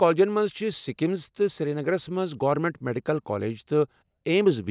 کالجَن منٛز چھِ سکمز، تہٕ سرینگرَس منٛز گورنمنٹ میڈیکل کالج تہٕ ایمٕز